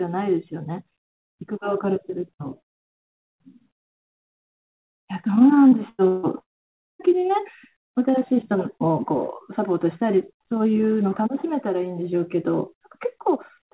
じゃないですよね。行く側からすると。いや、どうなんでしょう。きにね、新しい人をこうサポートしたり、そういうの楽しめたらいいんでしょうけど、結構